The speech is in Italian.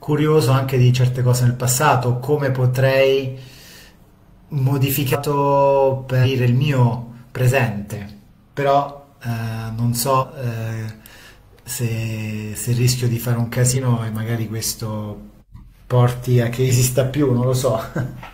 curioso anche di certe cose nel passato, come potrei modificare passato per favorire il mio presente, però eh, non so eh, se, se rischio di fare un casino e magari questo porti a che esista più, non lo so.